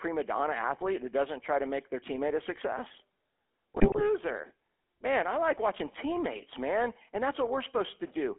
prima donna athlete that doesn't try to make their teammate a success? What a loser. Man, I like watching teammates, man. And that's what we're supposed to do